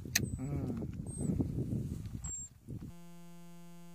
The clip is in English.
Mm.